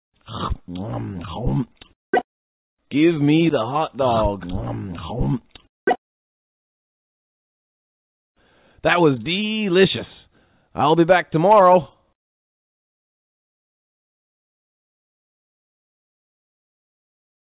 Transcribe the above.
Give me the hot dog. That was delicious. I'll be back tomorrow.